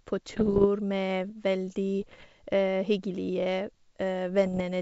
på tur med veldig hyggelige vennene